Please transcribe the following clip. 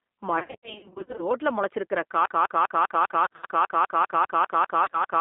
மழை பெய்யும் போது ரோட்ல முளைச்சிருக்கிற காளான